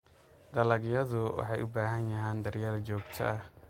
Dalagyadu waxay u baahan yihiin daryeel joogto ah.